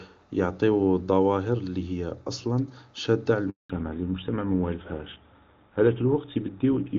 يعطيو الظواهر لي هيا أصلا شادة على المجتمع لي المجتمع موالفهاش هداك الوقت يبديو